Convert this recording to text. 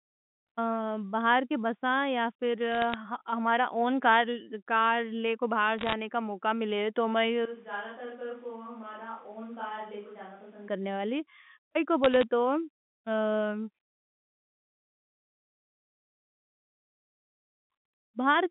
باہر کے بسوں یا پھر ہمارا اون کار لے کو باہر جانے کا موقع ملے تو میں زیادہ تر ہمارا اون کار لے کو جانا پسند کرنے والی۔ بولے تو باہر